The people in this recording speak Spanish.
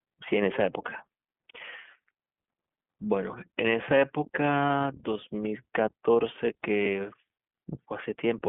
Sí, en esa época. Bueno, en esa época, 2014 que o hace tiempo,